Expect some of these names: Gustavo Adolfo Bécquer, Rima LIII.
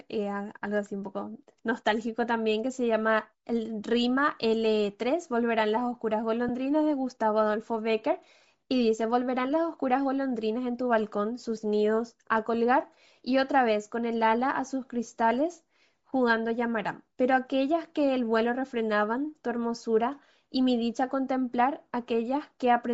eh, a- algo así un poco nostálgico también que se llama el Rima L3, Volverán las oscuras golondrinas de Gustavo Adolfo Bécquer y dice, Volverán las oscuras golondrinas en tu balcón, sus nidos a colgar y otra vez con el ala a sus cristales jugando llamarán. Pero aquellas que el vuelo refrenaban, tu hermosura y mi dicha contemplar, aquellas que